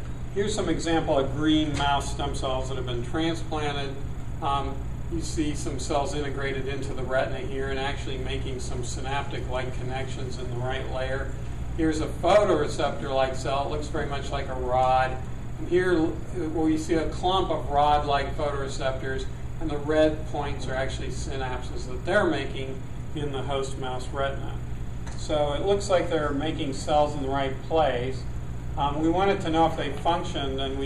Here's some example of green mouse stem cells that have been transplanted. Um, you see some cells integrated into the retina here and actually making some synaptic-like connections in the right layer. Here's a photoreceptor-like cell. It looks very much like a rod here, where you see a clump of rod-like photoreceptors, and the red points are actually synapses that they're making in the host mouse retina. So it looks like they're making cells in the right place. Um, we wanted to know if they functioned, and we